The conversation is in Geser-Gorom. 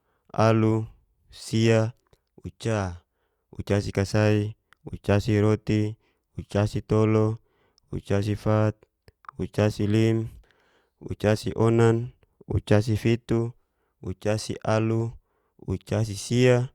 alu, sia, uca, ucasikasai, ucasiroti, ucasitolu, ucasifat, casilim, ucasionan, ucasi fitu, ucasialu, ucasisia,